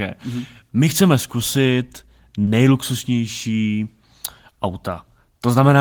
Mm-hmm. My chceme zkusit nejluxusnější auta. To